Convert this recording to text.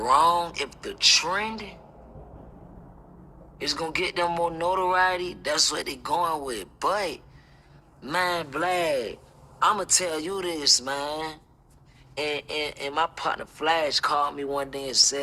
wrong, if the trend is gonna get them more notoriety, that's what they going with. But man, Vlad, I'ma tell you this, man. And, and, and my partner Flash called me one day and said